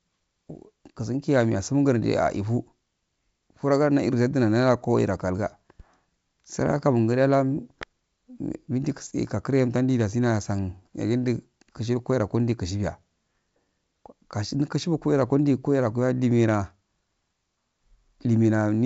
kusongi kusongi kurada a indi aifu furanga airgutunanada koirakalga suraka fungdenya lan minti kushe kakure tandu ndasi ndsan yagil ndu kushil kwera kundi koshibiya kashin kushifu kuiroa kundi kuroa dimena limina